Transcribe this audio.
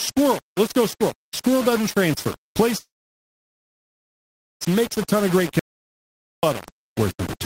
Squirrel, let's go squirrel. Squirrel doesn't transfer. Plays Makes a ton of great butt off. Where's number